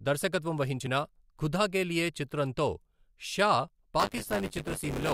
దర్శకత్వం వహించిన 'ఖుదా కే లియే ' చిత్రంతో షా పాకిస్తానీ చిత్రసీమలో